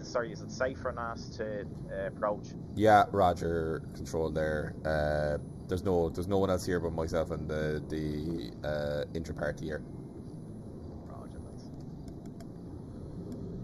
sorry, is it safe for us to uh, approach? Yeah, Roger, control there. Uh, there's no, there's no one else here but myself and the the uh, intra party here. Roger, that's